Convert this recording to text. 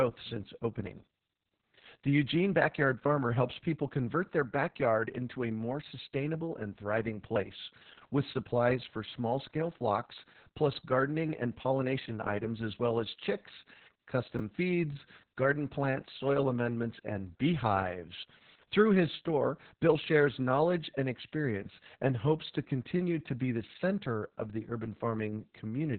growth since opening. The Eugene Backyard Farmer helps people convert their backyard into a more sustainable and thriving place with supplies for small scale flocks, plus gardening and pollination items, as well as chicks, custom feeds, garden plants, soil amendments, and beehives. Through his store, Bill shares knowledge and experience and hopes to continue to be the center of the urban farming community